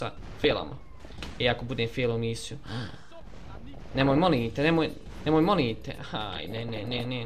failamo. I ako budem fail u misiju. Nemoj molite, nemoj, nemoj molite. Aj, ne, ne, ne, ne,